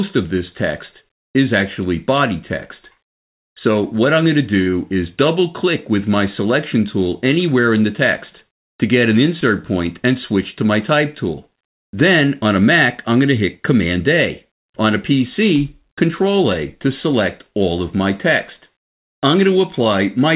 of this text is actually body text. So what I'm going to do is double click with my selection tool anywhere in the text to get an insert point and switch to my type tool. Then on a Mac, I'm going to hit Command A. On a PC, Control-A to select all of my text. I'm going to apply my